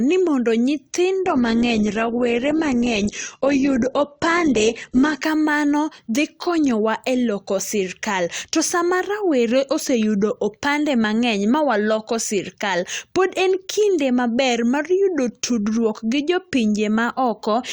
mondo nyithindo mang'eny, rawere mang'eny oyud opande makamano dhi konyowa e loko sirkal. To sama rawere oseyudo opande mang'eny mawaloko sirkal, pod en kinde maber mar yudo tudruok gi jopinje maoko,